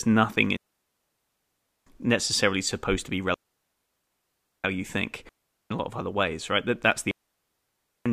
nothing in necessarily supposed to be relevant how you think, a lot of other ways, right? That that's the